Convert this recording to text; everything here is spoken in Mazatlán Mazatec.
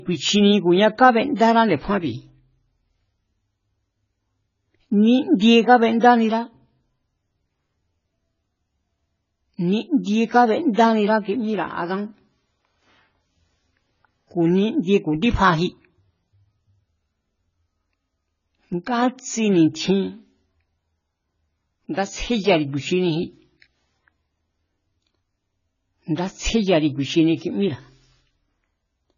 ku̱i̱chiniji ku̱nia kábendára̱ nde̱kjúánbi̱, nin'ndie kábendánirá, nin'ndie kábendánirá kimíra̱ adán ku̱ nin'ndie ku̱ndífaji, ngátsoi nítjin ndatsjeyari̱ kuichiniji. Ndatsjéyari̱ ku̱i̱chiniji kimíra̱